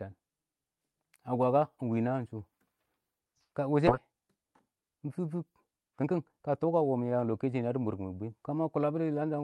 daan agwagwa iɪngwɪɪn nanshu wushɛ bwɛ iɪng fib fib kɪɪng kɪɪng ma kɪ a wɪɪnm butɔ a yangɪn